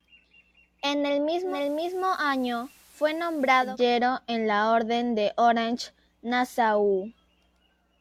En el mismo año, fue nombrado caballero en la Orden de Orange-Nassau.